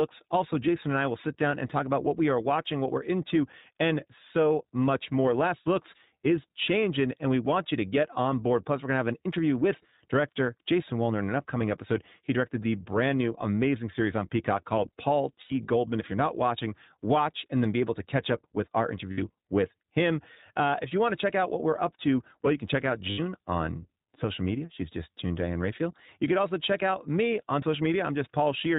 Looks. Also, Jason and I will sit down and talk about what we are watching, what we're into, and so much more. Last Looks is changing, and we want you to get on board. Plus, we're going to have an interview with director Jason Woliner in an upcoming episode. He directed the brand new, amazing series on Peacock called Paul T. Goldman. If you're not watching, watch and then be able to catch up with our interview with him. Uh, if you want to check out what we're up to, well, you can check out June on social media. She's just June Diane Raphael. You could also check out me on social media. I'm just Paul Scheer.